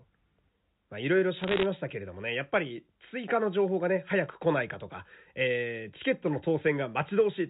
まあいろいろ喋りましたけれどもね、やっぱり追加の情報がね、早く来ないかとか、えー、チケットの当選が待ち遠しい